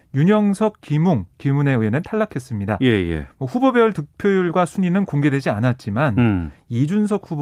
윤영석, 김웅, 김은혜 의원은 탈락했습니다. 예, 예. 뭐 후보별 득표율과 순위는 공개되지 않았지만 음. 이준석